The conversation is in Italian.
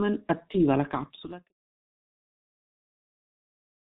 attiva la capsula che la contiene.